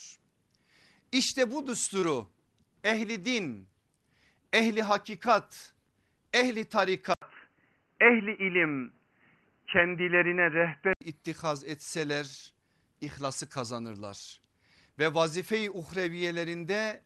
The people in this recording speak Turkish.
İşte bu düsturu ehli din, ehli hakikat, ehli tarikat, ehli ilim kendilerine rehber ittikaz etseler ihlası kazanırlar ve vazife-i uhreviyelerinde